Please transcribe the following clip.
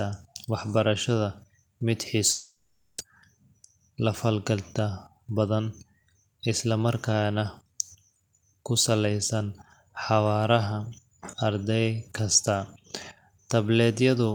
waxbarashada mid xiiso la falgal badan, isla markaana ku saleysan xawaaraha arday kasta. Tablet-yadu